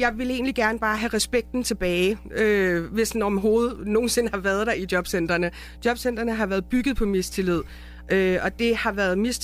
Jeg vil egentlig gerne bare have respekten tilbage, øh, hvis den omhovedet nogensinde har været der i jobcentrene. Jobcentrene har været bygget på mistillid, øh, og det har været